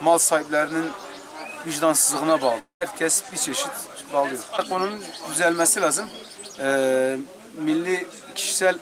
mal sahiplerinin vicdansızlığına bağlıyor. Herkes bir çeşit bağlıyor. bunun düzelmesi lazım. Ee, milli kişisel